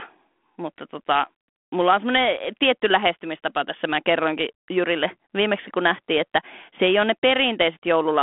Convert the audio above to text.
Mutta tota, mulla on semmoinen tietty lähestymistapa tässä. Mä kerroinkin Jyrille viimeksi, kun nähtiin, että se ei ole ne perinteiset joululaulut.